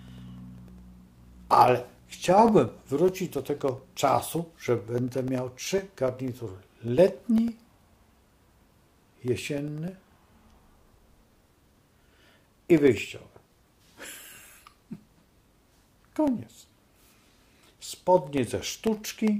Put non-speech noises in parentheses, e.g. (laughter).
Ale chciałbym wrócić do tego czasu, że będę miał trzy garnitury. Letni, jesienny i wyjściowy. (laughs) Koniec. Spodnie ze sztuczki